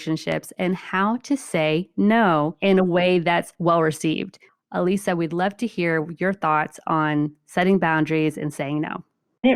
relationships and how to say no in a way that's well received. Elisa, we'd love to hear your thoughts on setting boundaries and saying no. It